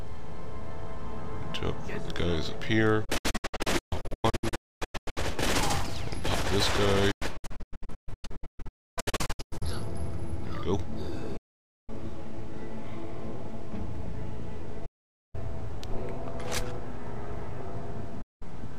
goes up here. Pop one. And pop this guy. There we go.